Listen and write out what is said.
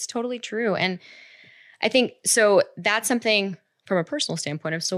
totally true. And I think so that's something from a personal standpoint I'm still